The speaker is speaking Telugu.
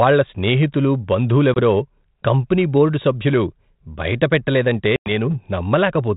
వాళ్ళ స్నేహితులు, బంధువులేవరో కంపెనీ బోర్డు సభ్యులు బయటపెట్టలేదంటే నమ్మలేక